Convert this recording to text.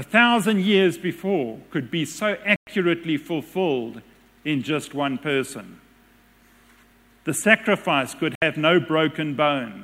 thousand years before could be so accurately fulfilled in just one person. The sacrifice could have no broken bones,